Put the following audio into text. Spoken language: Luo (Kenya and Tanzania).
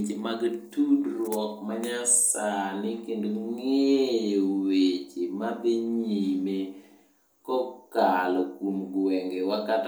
weche mag tudruok manyasani kendo ng'eyo weche madhi nyime kokalo kuom gwengewa kata